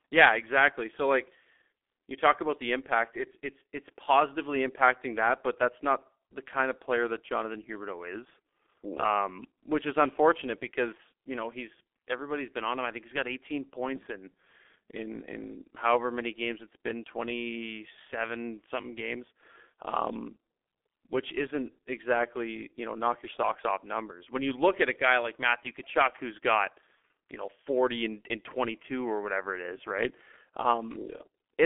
Yeah, exactly. So like, you talk about the impact. It's it's it's positively impacting that, but that's not the kind of player that Jonathan Huberdeau is. No. Mm. Um, which is unfortunate because you know he's everybody's been on him. I think he's got 18 points in in in however many games it's been 27 something games um, which isn't exactly you know knock your socks off numbers when you look at a guy like matthew Tkachuk, who's got you know 40 and, and 22 or whatever it is right um, yeah.